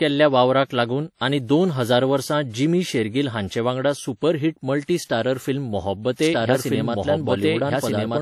केल्ल्या वावराक लागून आनी दोन हजार वर्सा जिमी शेर्गिल हांचे वांगडा super hit multi starrer film Mohabbatein ह्या सिनेमांतल्यान बॉलिवूडांत पदार्पण